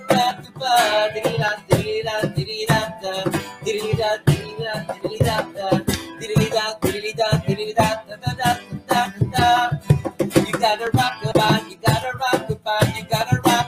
da, da, da, da, da, da, da, da, da da da da da. You gotta